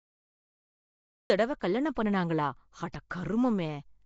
தடவ கல்யாணம் பண்ணுனாங்களா? அடக் கருமமே.